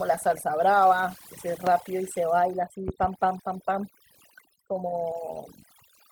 la salsa brava, entonces es rápido y se baila así, pam, pam, pam, pam como